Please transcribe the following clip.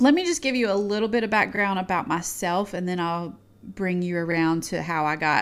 let me just give you a little bit of background about myself and then I'll bring you around to how I got